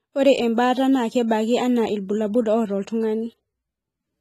Ore embata na kebaki anaa ibulabul ota oltungani.